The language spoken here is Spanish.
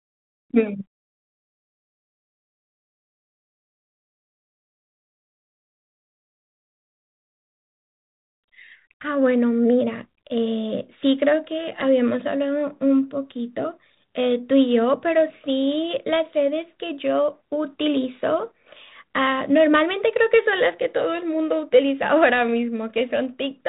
Mm. Ah, bueno, mira, eh, sí creo que habíamos hablado un poquito eh, tú y yo, pero sí las redes que yo utilizo. Ah, normalmente creo que son las que todo el mundo utiliza ahora mismo, que son TikTok,